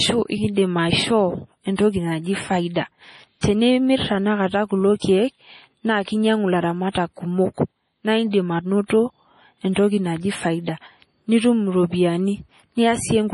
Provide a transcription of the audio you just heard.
kindip aishopo entoki naji faida ,tenimir tenakata kulo keek naa kinyangu laramatak kumok naa indim anoto entoki naji faida nitum iropiyiani niyasie